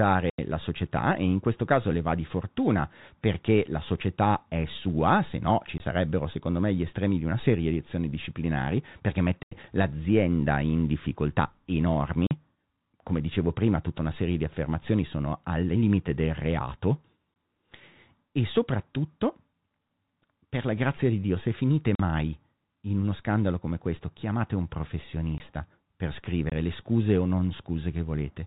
la società e in questo caso le va di fortuna perché la società è sua, se no ci sarebbero secondo me gli estremi di una serie di azioni disciplinari perché mette l'azienda in difficoltà enormi. Come dicevo prima, tutta una serie di affermazioni sono al limite del reato e soprattutto, per la grazia di Dio, se finite mai in uno scandalo come questo chiamate un professionista per scrivere le scuse o non scuse che volete.